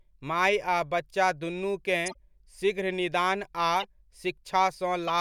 माइ आ बच्चा दूनूकेँ शीघ्र निदान आ शिक्षासँ